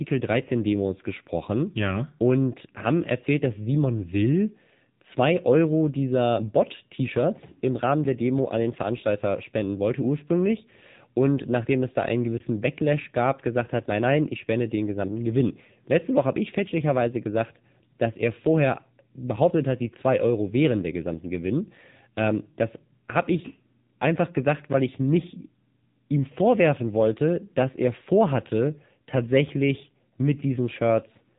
Artikel 13 Demos gesprochen. Ja. Und haben erzählt, dass Simon Will 2 Euro dieser Bot-T-Shirts im Rahmen der Demo an den Veranstalter spenden wollte ursprünglich. Und nachdem es da einen gewissen Backlash gab, gesagt hat, nein, nein, ich spende den gesamten Gewinn. Letzte Woche habe ich fälschlicherweise gesagt, dass er vorher behauptet hat, die 2 Euro wären der gesamten Gewinn. Ähm, das habe ich einfach gesagt, weil ich nicht ihm vorwerfen wollte, dass er vorhatte, tatsächlich mit diesen Shirts